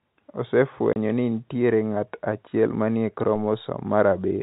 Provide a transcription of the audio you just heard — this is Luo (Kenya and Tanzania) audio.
Osefwenyo ni nitie ng’at achiel ma ni e kromosom mar